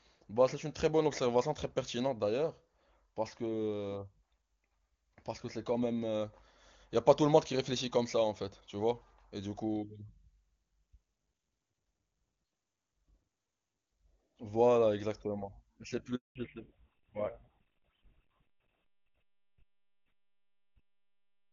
Bah, c'est une très bonne observation, très pertinente d'ailleurs, parce que parce que c'est quand même, il y a pas tout le monde qui réfléchit comme ça en fait, tu vois. Et du coup, voilà, exactement. C'est plus difficile. Ouais.